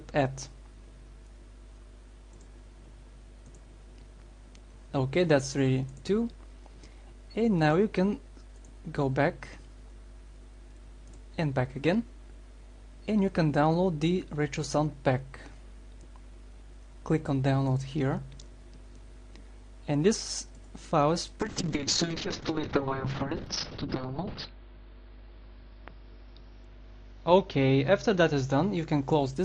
ad okay that's ready too and now you can go back and back again and you can download the retro sound pack click on download here and this file is pretty big so you have to wait a while for it to download okay after that is done you can close this